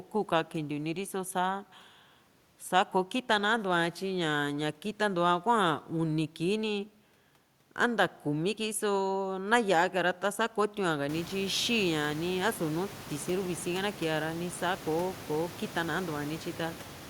kuu kakintiu ni ri´so saa saa koo kita nantua tyi ña ña kitantua hua uni kii ni a ntaa kumi kii so na yaa´ka ra ta sa ko tiu´aka nityi xíí ña ni a su tisi ru visi na keara sako kò´o kita nantua nityi ta